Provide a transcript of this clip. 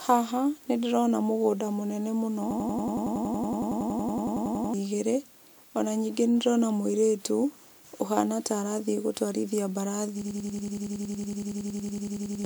Haha nĩ ndĩrona mũgũnda mũnene mũno, igĩrĩ, ona ningĩ nĩ ndĩrona mũirĩtu, ũhana ta arathiĩ gũtwarithia mbarathi